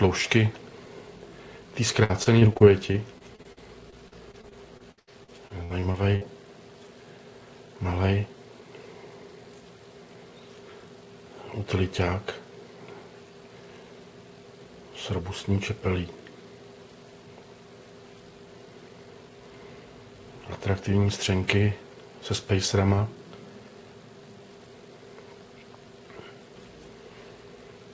tloušky, ty zkrácené rukojeti. Zajímavý utiliták s robustní čepelí. Atraktivní střenky se spacerama.